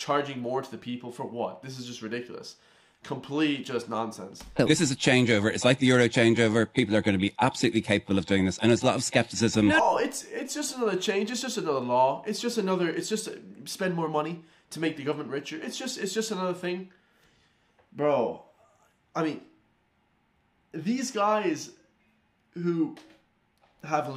charging more to the people for what this is just ridiculous complete just nonsense this is a changeover it's like the euro changeover people are going to be absolutely capable of doing this and there's a lot of skepticism no it's it's just another change it's just another law it's just another it's just uh, spend more money to make the government richer it's just it's just another thing bro I mean, these guys who have